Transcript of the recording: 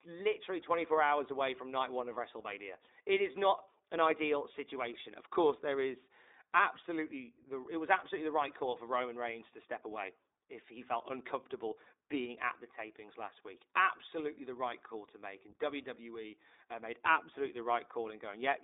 literally 24 hours away from night one of WrestleMania. It is not an ideal situation. Of course, there is absolutely the it was absolutely the right call for Roman Reigns to step away if he felt uncomfortable being at the tapings last week. Absolutely the right call to make. And WWE uh, made absolutely the right call in going, yep,